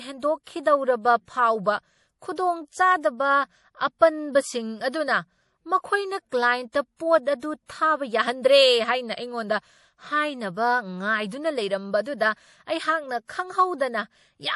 ꯍꯦꯟꯗꯣꯛꯈꯤꯗꯧꯔꯕ ꯐꯥꯎꯕ ꯈꯨꯗꯣꯡꯆꯥꯗꯕ ꯑꯄꯟꯕꯁꯤꯡ ꯑꯗꯨꯅ ꯃꯈꯣꯏꯅ ꯀ꯭ꯂꯥꯌꯦꯟꯠꯇ ꯄꯣꯠ ꯑꯗꯨ ꯊꯥꯕ ꯌꯥꯍꯟꯗ꯭ꯔꯦ ꯍꯥꯏꯅ ꯑꯩꯉꯣꯟꯗ ꯍꯥꯏꯅꯕ ꯉꯥꯏꯗꯨꯅ ꯂꯩꯔꯝꯕ ꯑꯗꯨꯗ ꯑꯩꯍꯥꯛꯅ ꯈꯪꯍꯧꯗꯅ